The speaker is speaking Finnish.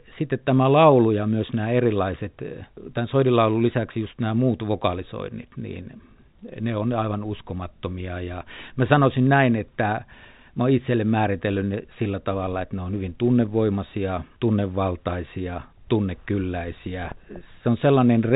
sitten tämä laulu ja myös nämä erilaiset, tämän soidilaulun lisäksi just nämä muut vokalisoinnit, niin ne on aivan uskomattomia. Ja mä sanoisin näin, että mä oon itselle määritellyt ne sillä tavalla, että ne on hyvin tunnevoimaisia, tunnevaltaisia, tunnekylläisiä. Se on sellainen